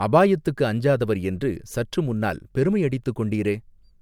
அபாயத்துக்கு அஞ்சாதவர் என்று சற்று முன்னால் பெருமை அடித்துக் கொண்டீரே.